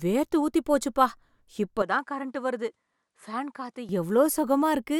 வேர்த்து ஊத்தி போச்சுப்பா, இப்பதான் கரண்ட் வருது பேன் காத்து எவ்ளோ சுகமா இருக்கு.